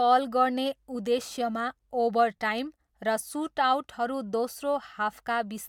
call गर्ने उद्देश्यमा, overtime र सुटआउटहरू दोस्रो हाफका